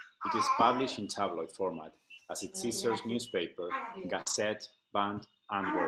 It is published in tabloid format as its sister newspaper "Gazet van